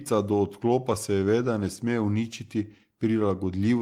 do odklopa seveda ne sme uničiti prilagodljivosti